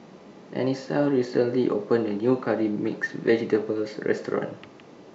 Anissa recently opened A New Curry Mixed Vegetables Restaurant